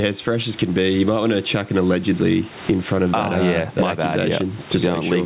as fresh as can be. You might want to chuck an allegedly in front of that. Oh, uh, yeah, uh, that my accusation. bad. Yeah. Just not sure. legal